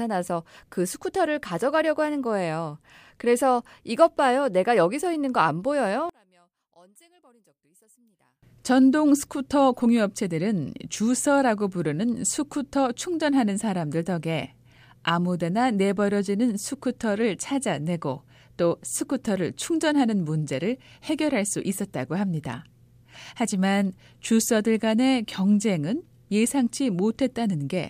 나타나서 그 스쿠터를 가져가려고 하는 거예요. 그래서 이것 봐요. 내가 여기서 있는 거 안 보여요? 라며 언쟁을 벌인 적도 있었습니다. 전동 스쿠터 공유업체들은 주서라고 부르는 스쿠터 충전하는 사람들 덕에 아무데나 내버려지는 스쿠터를 찾아내고 또 스쿠터를 충전하는 문제를 해결할 수 있었다고 합니다. 하지만 주서들 간의 경쟁은 예상치 못했다는 게